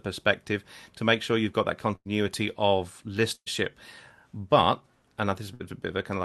perspective to make sure you've got that continuity of listenership. But and this is a bit, a bit of a kind of